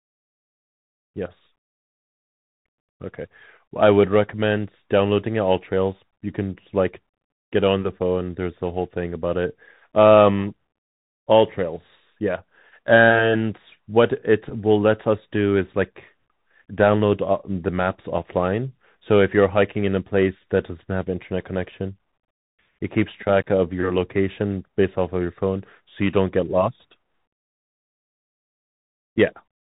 Yes. Okay. I would recommend downloading all trails. You can like get on the phone. There's a whole thing about it. Um, all trails. Yeah. And what it will let us do is like download o- the maps offline. So if you're hiking in a place that doesn't have internet connection, it keeps track of your location based off of your phone, so you don't get lost. Yeah.